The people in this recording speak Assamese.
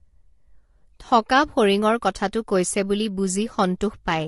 থকা ফৰিঙৰ কথাটো কৈছে বুলি বুজি সন্তোষ পাই